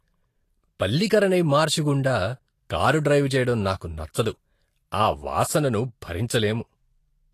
Pallikaranai marsh గుండా car drive చెయ్యడం నాకు నచ్చదు, ఆ వాసనను భరించలేము!